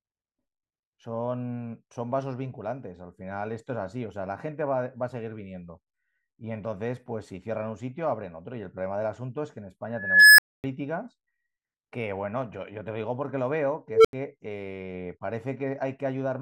Son, son vasos vinculantes, al final esto es así, o sea, la gente va, va a seguir viniendo. Y entonces, pues si cierran un sitio, abren otro. Y el problema del asunto es que en España políticas que, bueno, yo, yo te lo digo porque lo veo, que que eh, parece que hay que ayudar